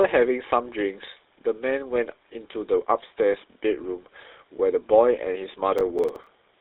having some drinks the man went into the upstairs bedroom where the boy and his mother were